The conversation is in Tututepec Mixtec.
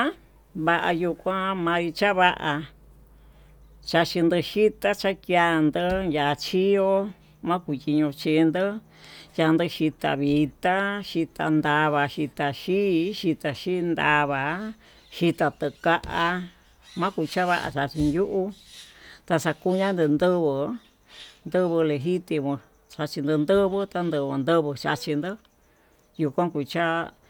mayuu kuan va'í chava'a chachindo citá chatiando yachio makukiyo xhindó, xhiando xhitpa vitá xhitandava xhita xhii, xhita xhin nda'ava xhita tuu ka'a makuchava xhaxhinyuu taxakuña tenduguó, ndonguo lejitimo xhaxhindo nduguu ta'a nduguo nduguo xachindó yuu kuan kucha'a.